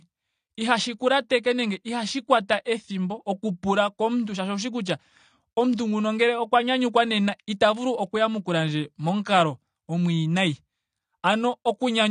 ihaku lateke nenge ihashi kwata ethimbo okupula komuntu shaashi owushi kutya omuntu nguno ngele okwa nyanyukwa nena ita vulu oku yamukulandje momukalo omwiinayi. Ano oku